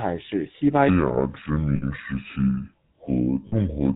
台是西班牙殖民时期和共和